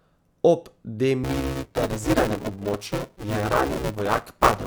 Ob demilitariziranem območju je ranjeni vojak padel.